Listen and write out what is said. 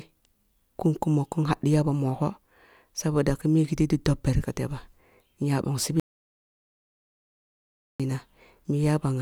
kun kumo kun hadi a ba mogoh saboda ki migiti di dobh barkete ba inya mbongsibi mini ba mu iyaba ng